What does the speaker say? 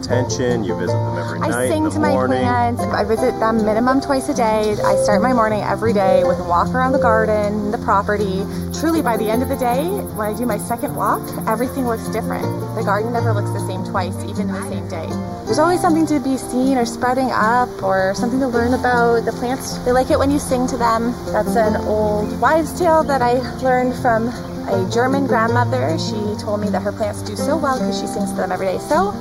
attention, you visit them every I night, I sing to morning. my plants, I visit them minimum twice a day. I start my morning every day with a walk around the garden, the property. Truly, by the end of the day, when I do my second walk, everything looks different. The garden never looks the same twice, even in the same day. There's always something to be seen or sprouting up or something to learn about. The plants, they like it when you sing to them. That's an old wives tale that I learned from a German grandmother. She told me that her plants do so well because she sings to them every day. So,